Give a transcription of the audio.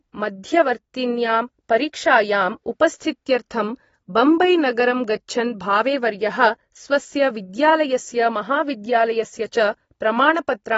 मध्यवर्तिन्यां परीक्षायाम् उपस्थित्यर्थं बम्बई नगरं गच्छन् भावेवर्यः स्वस्य विद्यालयस्य महाविद्यालयस्य च प्रमाणपत्राणि